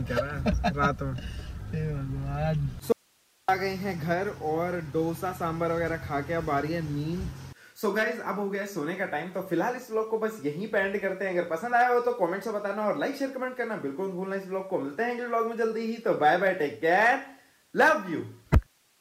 कह रहा है रात में सो आ गए हैं घर और डोसा सांबर वगैरह खा के अब आ रही है नींद सो so गाइज अब हो गया सोने का टाइम तो फिलहाल इस ब्लॉग को बस यहीं पे एंड करते हैं अगर पसंद आया हो तो कमेंट से बताना और लाइक शेयर कमेंट करना बिल्कुल भूलना इस ब्लॉग को मिलते हैं अगले ब्लॉग में जल्दी ही तो bye bye take care love you